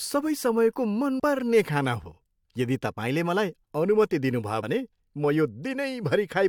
सबै समयको मनपर्ने खाना हो, यदि तपाईँले मलाई अनुमति दिनुभयो भने, म यो दिनैभरि